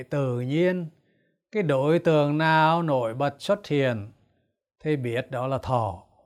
tự nhiên cái đối tượng nào nổi bật xuất hiện thì biết đó là thỏ